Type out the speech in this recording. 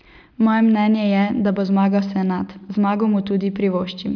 Moje mnenje je, da bo zmagal Senad, zmago mu tudi privoščim.